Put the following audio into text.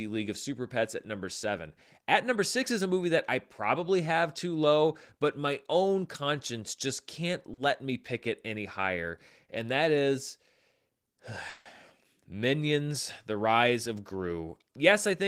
League of Super Pets at number seven. At number six is a movie that I probably have too low, but my own conscience just can't let me pick it any higher, and that is. Minions, The Rise of Gru. Yes, I think